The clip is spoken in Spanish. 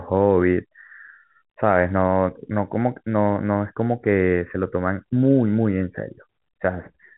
hobby, ¿sabes? No, no, como, no, no es como que se lo toman muy, muy en serio. O sea,